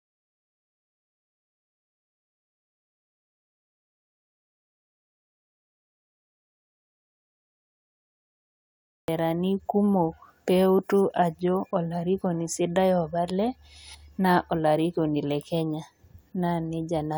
kumok peutu ajo olarikoni sidai apa ele, naa olarikoni le Kenya. Naa nejia naa